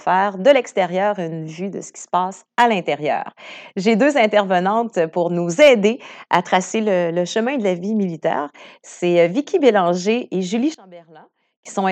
faire de l'extérieur une vue de ce qui se passe à l'intérieur. J'ai deux intervenantes pour nous aider à tracer le, chemin de la vie militaire. C'est euh, Vicky Bélanger et Julie Chamberlain, qui sont